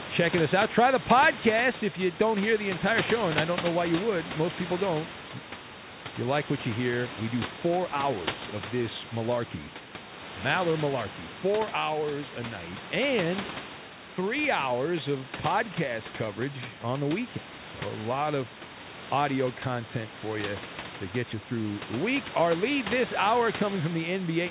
checking us out. Try the podcast if you don't hear the entire show, and I don't know why you would. Most people don't. You like what you hear. We do four hours of this malarkey. Maller malarkey, four hours a night. And three hours of podcast coverage on the weekends. So a lot of audio content for you to get you through the week. Our lead this hour coming from the NBA.